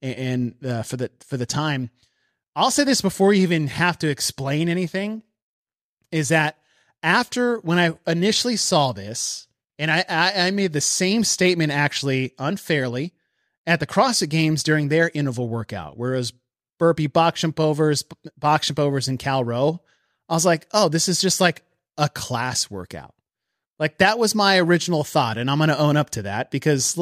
and, uh, for the for the time. I'll say this before you even have to explain anything is that after when I initially saw this, and I, I, I made the same statement actually unfairly at the CrossFit Games during their interval workout, whereas burpee box jump overs, box jump overs, and cal row. I was like, oh, this is just like a class workout. Like that was my original thought, and I'm going to own up to that because